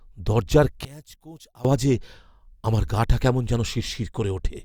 দরজার ক্যাঁচকোঁচ আওয়াজে আমার গা'টা কেমন যেন শিরশির করে ওঠে।